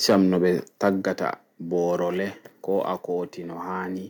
Yeccam no ɓe tagga ta ɓoro le ko akoti no haani